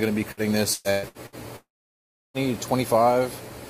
going to be cutting this at 20 to 25,